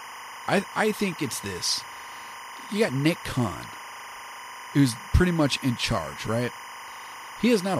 I, I think it's this you got Nick Khan, who's pretty much in charge, right? He is not